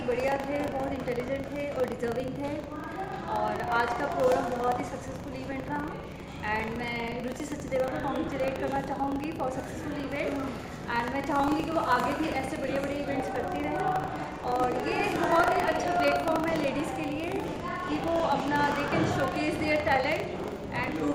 badhiya the bahut intelligent the aur deserving the aur aaj ka program bahut hi successful event raha and मैं रुचि सचदेवा को congratulate करना चाहूँगी for successful event and मैं चाहूँगी कि वो आगे भी ऐसे बढ़िया बढ़िया इवेंट्स करती रहे और ये बहुत ही अच्छा प्लेटफॉर्म है लेडीज़ के लिए कि वो अपना they can showcase their talent